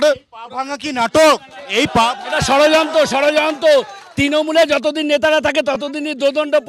করে পা ভাঙা কি নাটক এই পা এটা ষড়যন্ত্র ষড়যন্ত্র তৃণমূলে যতদিন নেতারা থাকে ততদিনই দোদণ্ড